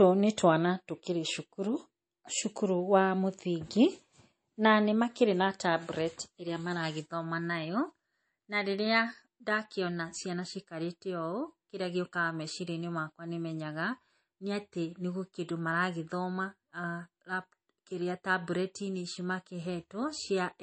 nĩ twana tũkĩrĩ cukuru, cukuru wa mũthingi na nĩmakĩrĩ na tabureti ĩrĩa maragĩthoma nayo. Na rĩrĩa ndakĩona ciana cikarĩte ũũ kĩrĩa gĩũkaga meciria-inĩ makwa nĩmenyaga, nĩ atĩ gwĩ kĩndũ maragĩthoma tabureti-inĩ ici makĩhetwo cia